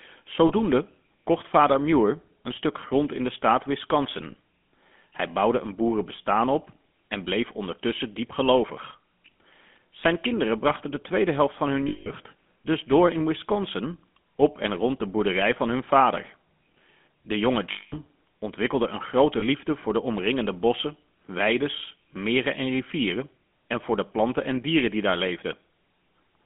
Zodoende kocht vader Muir een stuk grond in de staat Wisconsin. Hij bouwde een boerenbestaan op en bleef ondertussen diep gelovig. Zijn kinderen brachten de tweede helft van hun jeugd dus door in Wisconsin, op en rond de boerderij van hun vader. De jonge John ontwikkelde een grote liefde voor de omringende bossen, weides, meren en rivieren en voor de planten en dieren die daar leefden.